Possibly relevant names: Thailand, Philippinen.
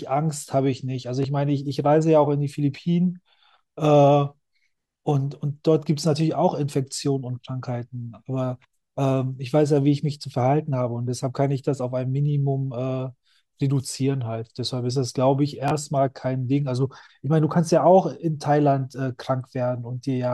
Angst habe ich nicht. Also ich meine, ich, ich reise ja auch in die Philippinen. Äh, und, und dort gibt es natürlich auch Infektionen und Krankheiten. Aber ähm, ich weiß ja, wie ich mich zu verhalten habe. Und deshalb kann ich das auf ein Minimum äh, reduzieren halt. Deshalb ist das, glaube ich, erstmal kein Ding. Also, ich meine, du kannst ja auch in Thailand äh, krank werden und dir ja